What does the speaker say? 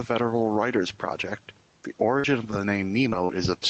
Federal Writers' Project, the origin of the name Nemo is